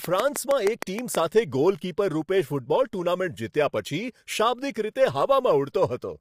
ફ્રાન્સમાં એક ટીમ સાથે ગોલકીપર રૂપે ફૂટબોલ ટૂર્નામેન્ટ જીત્યા પછી શાબ્દિક રીતે હવામાં ઉડતો હતો.